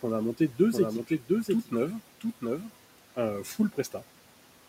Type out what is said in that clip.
qu'on a monté deux équipes, toutes neuves, full presta.